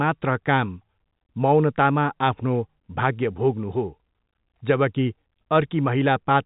मात्र काम मौनतामा आफ्नो भाग्य भोग्नु हो, जबकि अर्की महिला